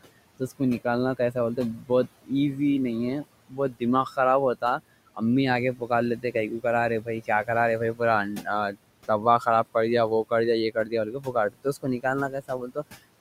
تو اس کو نکالنا کیسا بولتے؟ بہت ایزی نہیں ہے، بہت دماغ خراب ہوتا۔ امی آگے پکار لیتے کہ ایک کو کر رہا ہے بھائی، کیا کر رہا ہے بھائی، پورا توّا خراب کر دیا، وہ کر دیا، یہ کر دیا، اور پکار دیا۔ تو اس کو نکالنا کیسا بولتے؟